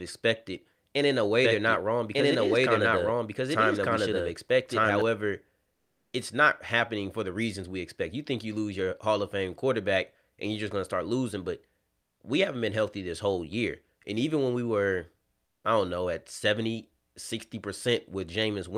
expected. And in a way, they're not wrong because it is kind of the time that we should have expected. However, it's not happening for the reasons we expect. You think you lose your Hall of Fame quarterback and you're just going to start losing, but we haven't been healthy this whole year. And even when we were, I don't know, at 70, 60% with Jameis